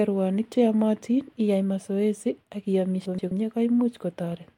rwonik cheyomotin, iyai masoezi, ak iyomisie komie koimuch kotoret